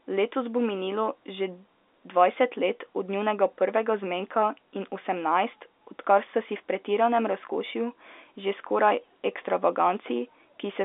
Letos bo minilo že dvajset let od njunega prvega zmenka in osemnajst, odkar sta si v pretiranem razkošju, že skoraj ekstravaganci, ki se